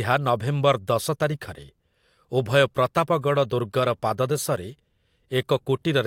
November ଦଶ ତାରିଖରେ, ଉଭୟ ପ୍ରତାପଗଡ଼ ଦୁର୍ଗର ପାଦଦେଶରେ ଏକ କୁଟୀରରେ